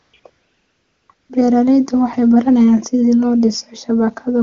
Beeraleydu waxay baranayaan sida loo dhiso shabakado